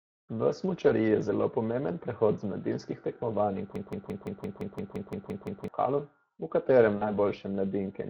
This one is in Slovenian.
V smučariji je zelo pomemben prehod z mladinskih tekmovanj in pokalu, v katerem najboljše mladinke